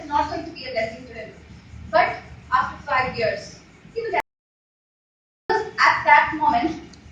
is not going to be a blessing to him. But after five years, he will because at that moment